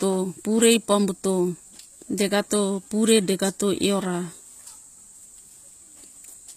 purei pambuto degato pure degato eora